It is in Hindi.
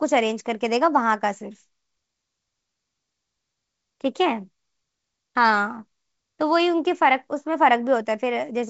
कुछ अरेंज करके देगा वहां का सिर्फ ठीक है हाँ तो वही उनके फर्क उसमें फर्क भी होता है फिर